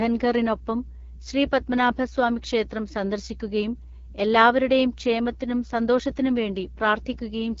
ധൻഖറിനൊപ്പം ശ്രീപത്മനാഭസ്വാമി ക്ഷേത്രം സന്ദർശിക്കുകയും എല്ലാവരുടെയും ക്ഷേമത്തിനും സന്തോഷത്തിനും വേണ്ടി പ്രാർഥിക്കുകയും